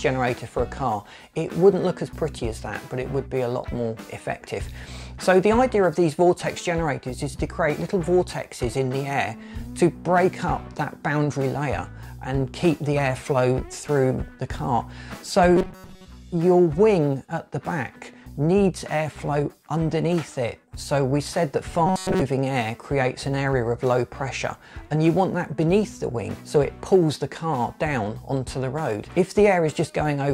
generator for a car, it wouldn't look as pretty as that, but it would be a lot more effective. So the idea of these vortex generators is to create little vortexes in the air to break up that boundary layer and keep the airflow through the car. So your wing at the back needs airflow underneath it. So we said that fast moving air creates an area of low pressure and you want that beneath the wing so it pulls the car down onto the road. If the air is just going over